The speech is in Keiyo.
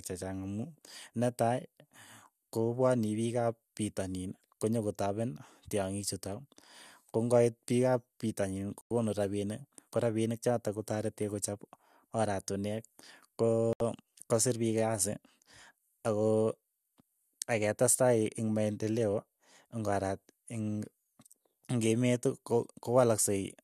chechang amu netai, kopwani piik ap pitonin ko nyokotapen tyong'ik chutok, kong'oit piik ap pitonin ko konu rapinik ko rapinik chotok kotaretech kochap oratinwek, ko kosiir piik kasi, ako ketestai ing' maendeleo ing' orap ing' emet ko- kowalaksei